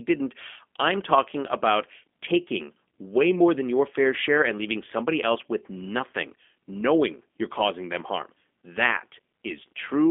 didn't. I'm talking about taking way more than your fair share and leaving somebody else with nothing, knowing you're causing them harm. That is true,